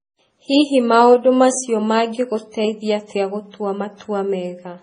Hihi maũndũ macio mangĩgũteithia atĩa gũtua matua mega?